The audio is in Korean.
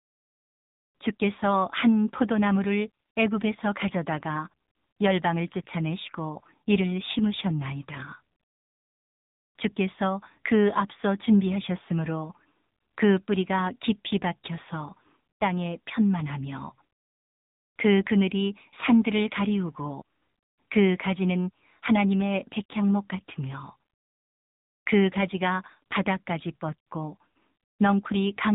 주께서 한 포도나무를 애굽에서 가져다가 열방을 쫓아내시고 이를 심으셨나이다. 주께서 그 앞서 준비하셨으므로 그 뿌리가 깊이 박혀서 땅에 편만하며 그 그늘이 산들을 가리우고 그 가지는 하나님의 백향목 같으며 그 가지가 바닥까지 뻗고 넝쿨이